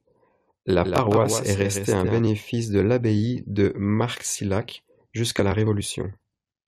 La paroisse est restée un bénéfice de l'abbaye de Marcilhac jusqu'à la Révolution.